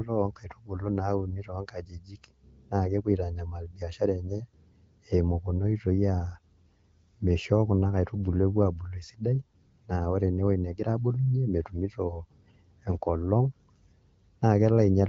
onkaitubulu na nauni tonkajijik na kepuo aitanyamal biashara enye eimu kuna oitoi aa misho kuna aitubulu epuo abulu esidai na lr enewueji nagira abulunye metumito enkolong na kelo ainyal